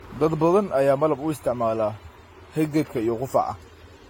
Dad badan ayaa malab u isticmaala hargabka iyo qufaca.